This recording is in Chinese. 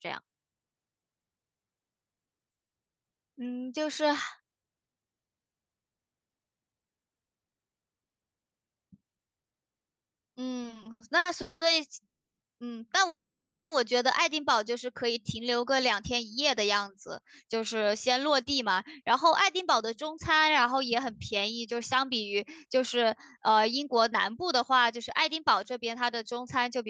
这样。嗯，就是嗯，那所以，嗯，但我觉得爱丁堡就是可以停留个两天一夜的样子，就是先落地嘛。然后爱丁堡的中餐，然后也很便宜，就相比于就是呃英国南部的话，就是爱丁堡这边它的中餐就比